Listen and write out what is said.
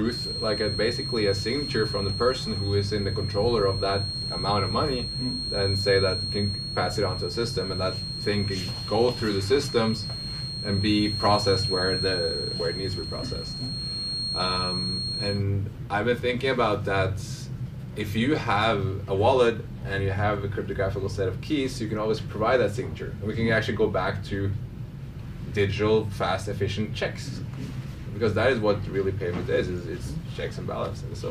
truth, like a, basically a signature from the person who is in the controller of that amount of money, mm. and say that can pass it on to a system, and that thing can go through the systems and be processed where the where it needs to be processed. Mm-hmm. Um, and I've been thinking about that. If you have a wallet and you have a cryptographic set of keys, you can always provide that signature. And we can actually go back to digital, fast, efficient checks, because that is what really payment is, is it's checks and balances. So